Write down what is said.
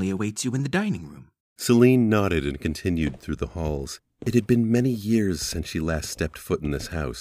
awaits you in the dining room. Celine nodded and continued through the halls. It had been many years since she last stepped foot in this house,